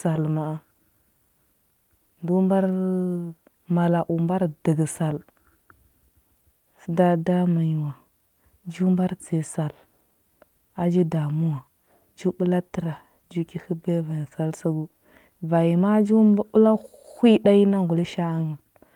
sal ma a. Ndu mbar mala u mbar dəgə sal, səda dama nyi wa, nju mbar tsəya sal a ji damu wa. Ju ɓəla təra ju ki həbiya vanya sal səgəu, vanyi ma a ju ɓəla hwi ɗanyi a ngulisha a ngha,